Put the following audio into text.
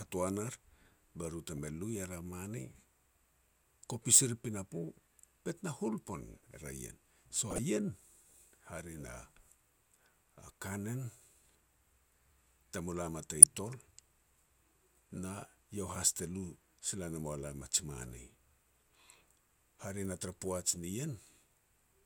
hatoan ar be ru teme lu er a mane, kopis er i pinapo, bet na hol pone er a ien. So a ien hare na a kanen tamulam a tei tol, na eiau has te lu sila ne mualam a ji mani. Hare na tara poaj nien,